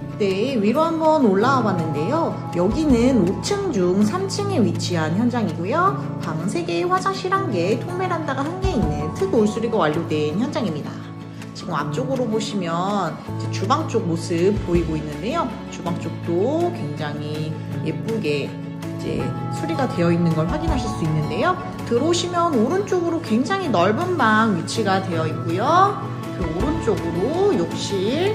네, 위로 한번 올라와 봤는데요. 여기는 5층 중 3층에 위치한 현장이고요. 방 3개, 화장실 1개, 통베란다가 1개 있는 특 올수리가 완료된 현장입니다. 지금 앞쪽으로 보시면 주방 쪽 모습 보이고 있는데요. 주방 쪽도 굉장히 예쁘게 이제 수리가 되어 있는 걸 확인하실 수 있는데요. 들어오시면 오른쪽으로 굉장히 넓은 방 위치가 되어 있고요. 그 오른쪽으로 욕실